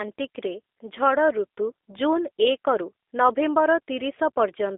ଆଟଲାଣ୍ଟିକ୍‌ରେ ଝଡ଼ ଋତୁ ଜୁନ୍ ଏକରୁ ନଭେମ୍ବର ତିରିଶ ପର୍ଯ୍ୟନ୍ତ